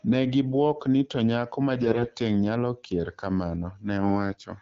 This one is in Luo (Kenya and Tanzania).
"Negibwok ni to nyako majarateng nyalokier kamano",ne owacho